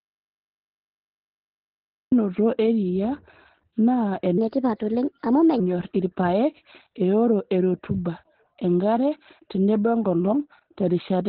enkurokinoto eriaa naa enetipat oleng amu menyorr ilpayek eoro e rutuba, enkare tenebo enkolong' terishata